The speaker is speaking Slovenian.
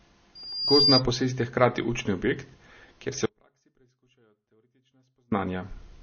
Gozdna posest je hkrati učni objekt, kjer se spoznanja.